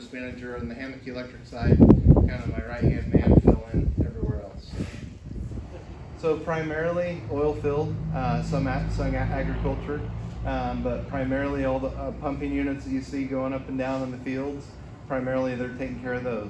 manager on the Hammeke Electric side, kind of my right-hand man fill in everywhere else. So primarily oil field, uh, some, some agriculture, um, but primarily all the uh, pumping units that you see going up and down in the fields, primarily they're taking care of those.